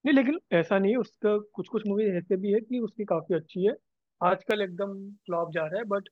नहीं लेकिन ऐसा नहीं है उसका कुछ कुछ मूवी ऐसे भी है कि उसकी काफी अच्छी है आजकल एकदम फ्लॉप जा रहा है